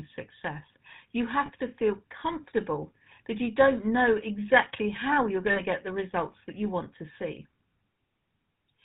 success. You have to feel comfortable that you don't know exactly how you're going get the results that you want to see.